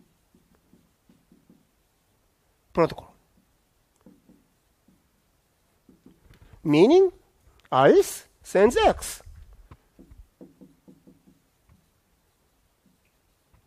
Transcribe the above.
protocol. Meaning, Alice sends X.